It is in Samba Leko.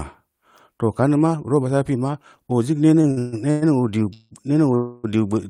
too ka’n neu maa burau basa pi’n maa boo zig nee ning oo diiu